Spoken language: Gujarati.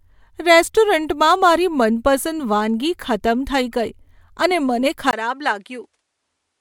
રેસ્ટોરન્ટમાં મારી મનપસંદ વાનગી ખતમ થઈ ગઈ અને મને ખરાબ લાગ્યું.